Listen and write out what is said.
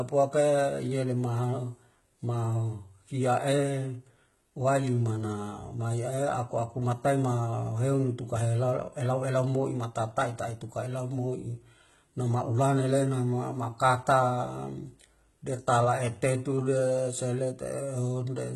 ke yelema ma hia'e wali mana maye aku aku mataima heun tuka hela elau elua moi matatai tatuka elau moi, nama ulane le nama makata detala etetude seleteho